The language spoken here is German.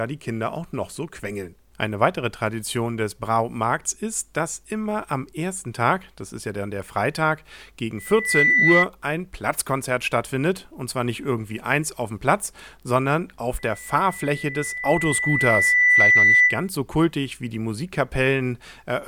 da die Kinder auch noch so quengeln. Eine weitere Tradition des Braumarkts ist, dass immer am ersten Tag, das ist ja dann der Freitag, gegen 14 Uhr ein Platzkonzert stattfindet. Und zwar nicht irgendwie eins auf dem Platz, sondern auf der Fahrfläche des Autoscooters. Vielleicht noch nicht ganz so kultig wie die Musikkapelleneröffnung